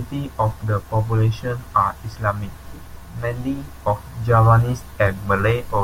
of the population are Islamic, mainly of Javanese and Malay